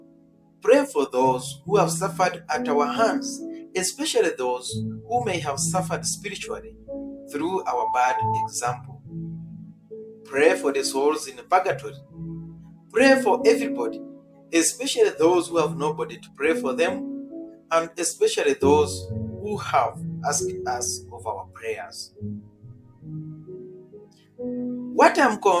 Pray for those who have suffered at our hands, especially those who may have suffered spiritually through our bad example. Pray for the souls in purgatory Pray for everybody, especially those who have nobody to pray for them, and especially those who have asked us of our prayers. What I'm